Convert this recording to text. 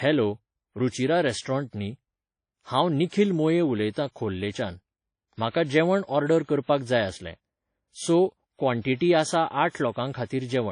Hello, Ruchira restaurant न्ही? हांव निखिल मोये उलयतां खोर्लेच्यान. म्हाका जेवण ऑर्डर करपाक जाय आसलें. सो, क्वॉंटिटी आसा आठ लोकांखातीर जेवण.